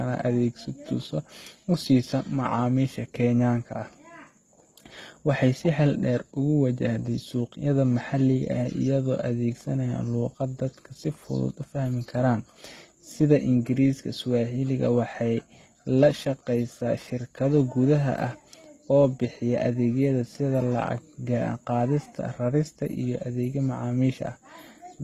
adeegyo toos ah u siisa macaamiisha Kenyan ah. Waxay si xeel dheer ugu wajahday suuqyada maxalliga ah iyada oo adeegsaneysa luqad dadka si fudud u fahmi karaan, sida Ingiriisi iyo Swahili, waxayna la shaqeysaa shirkado gudaha ah oo bixiya adeegyada sida lacag qaadista, rarista, iyo adeega macaamiisha.